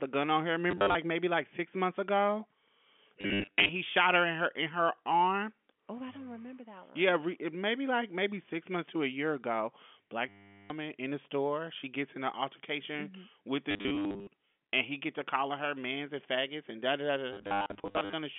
the gun on her. Remember, like maybe like six months ago, and he shot her in her in her arm. Oh, I don't remember that one. Yeah, re- maybe like maybe six months to a year ago, black woman in the store. She gets in an altercation mm-hmm. with the dude, and he gets to calling her mans and faggots and da da da da da, and pulls out a gun to